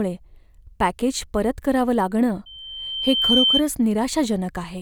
Package परत करावं लागणं हे खरोखरच निराशाजनक आहे.